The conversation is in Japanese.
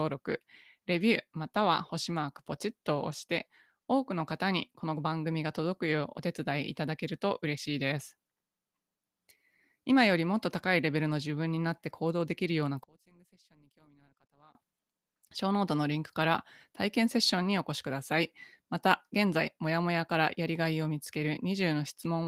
録、レビューまたは星マークポチッと押して、多くの方にこの番組が届くようお手伝いいただけると嬉しいです。今よりもっと高いレベルの自分になって行動できるようなコーチングセッションに興味のある方は、小ノートのリンクから体験セッションにお越しください。また、現在、もやもやからやりがいを見つける20の質問